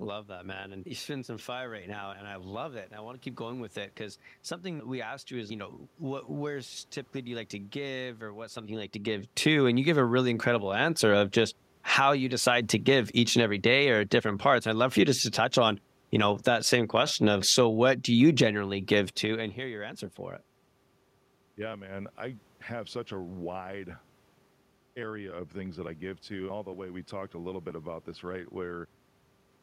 love that, man. And you in some fire right now, and I love it. And I want to keep going with it because something that we asked you is, you know, what, where's typically do you like to give or what's something you like to give to? And you give a really incredible answer of just how you decide to give each and every day or different parts. And I'd love for you just to touch on, you know, that same question of, so what do you generally give to and hear your answer for it? Yeah, man. I have such a wide area of things that I give to all the way we talked a little bit about this, right? Where